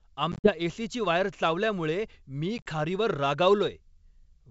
आमच्या ए.सी.ची वायर चावल्यामुळे मी खारीवर रागावलोय.